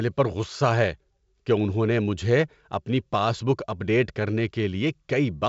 پر غصہ ہے کہ انہوں نے مجھے اپنی پاس بک اپ ڈیٹ کرنے کے لیے کئی